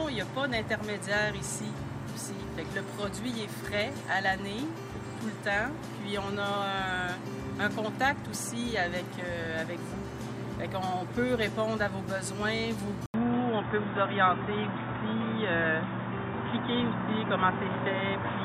il n'y a pas d'intermédiaire ici le produit est frais à l'année, tout le temps. Puis on a un, contact aussi avec, euh, avec vous. On peut répondre à vos besoins, vos goûts, on peut vous orienter aussi, euh, expliquer aussi comment c'est fait, puis